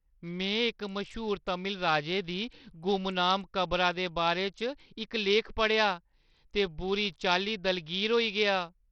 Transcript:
में इक मश्हूर तमिल राजे दी गुमनाम कबरा दे बारे च इक लेख पढ़ेआ ते बुरी चाल्ली दलगीर होई गेआ।